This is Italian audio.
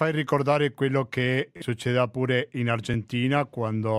fai ricordare quello che succedeva pure in Argentina quando